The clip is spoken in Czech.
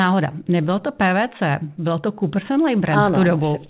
náhoda. Nebylo to PVC, bylo to Cooper Labrand ano, v tu no, dobu.